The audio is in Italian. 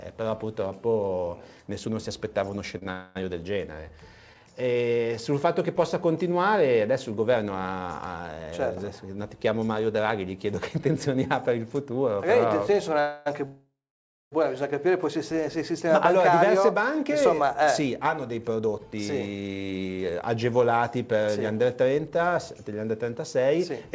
eh, però purtroppo nessuno si aspettava uno scenario del genere. E eh, sul fatto che possa continuare, adesso il governo ha, ha eh, certo. chiamo Mario Draghi, gli chiedo che intenzioni ha per il futuro. Magari però... le intenzioni sono anche buone, bisogna capire poi se, se, il sistema bancario... Allora, diverse banche insomma, eh. sì, hanno dei prodotti sì. agevolati per sì. gli under 30, gli under 36 e